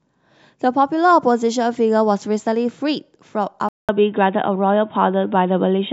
the popular opposition figure was recently freed fraud after being granted a royal pardon by the Malaysian